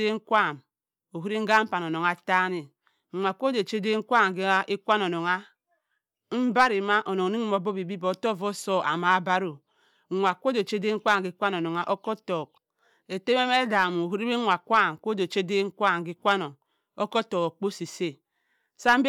kwaam ka kwannong onn-bha mbari ma onnong onni odi bọ ottoduk tọ su amma bar-o nwa kodu ochadan kwaam ka kwannong nonngbu oki ottochk ettem eme̱ edamma owuri bẹ nwa kwaam ko da ochadan kwaam kẹ kwannong okki ottockh okpo si-saa sa